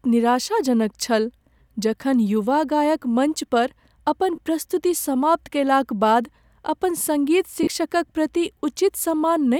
निराशा जनक छल जखन युवा गायक मञ्च पर अपन प्रस्तुति समाप्त कयलाक बाद अपन सङ्गीत शिक्षकक प्रति उचित सम्मान